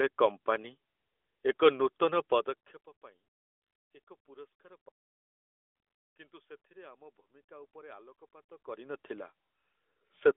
company ଏକ ନୂତନ ପଦକ୍ଷେପ ପାଇଁ ଏକ ପୁରସ୍କାର କିନ୍ତୁ ସେଥିରେ ଆମ ଭୂମିକା ଉପରେ ଆଲୋକପାତ କରିନଥିଲା,